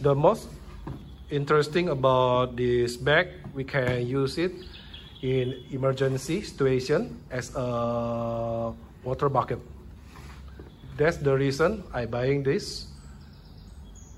the most interesting about this bag we can use it in emergency situation as a water bucket that's the reason I buying this